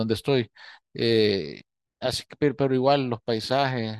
donde estoy. Eh, así que, pero, pero igual, los paisajes,